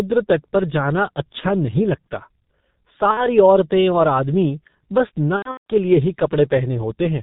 तट पर जाना अच्छा नहीं लगता। सारी औरतें और आदमी बस नाम के लिए ही कपड़े पहने होते हैं।